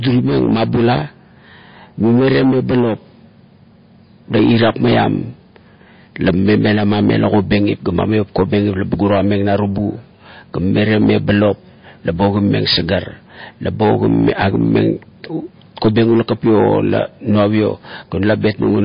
durimeng, mabula, mame temeba lopa ga irap maiam la mame mela mamela kobengip ga mamiop kobengip laba ogimameng sagar, laba ogima agimameng kobeng ula kapio o ula nuavio ga nula bet nung un